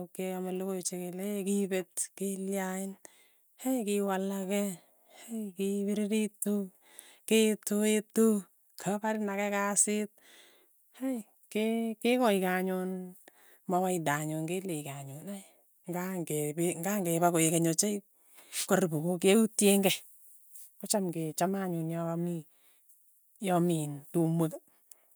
ke- keame lokoi cheke lee hee kipet, kilyain,, hei, kiwalake, hei kipiriritu, kituitu, koparin ake kasit he ke- kekoikei anyun mawaida anyun keleikei anyun ai, ng'a ng'e pe, ng'a ng'e pa koeek keny ochei karipu ku keutyen kei, kocham ng'echame anyun yo- mii- yo mii in tumwek